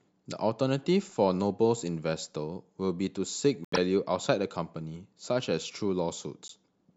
the alternative for Noble's investor will be to seek value outside the company such as through lawsuits